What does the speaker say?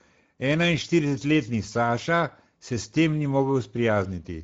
Enainštiridesetletni Saša se s tem ni mogel sprijazniti.